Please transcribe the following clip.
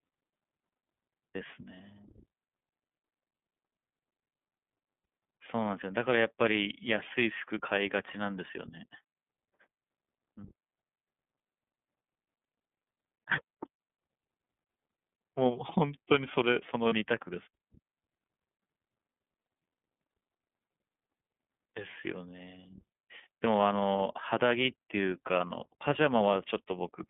ですね。そうなんですよね。だからやっぱり安い服買いがちなんですよね。うんもう本当にそれ、その二択です。ですよね。でもあの、肌着っていうか、あの、パジャマはちょっと僕